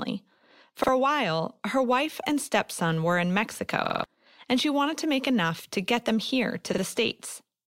For a while, her wife and stepson were in Mexico, and she wanted to make enough to get them here to the States.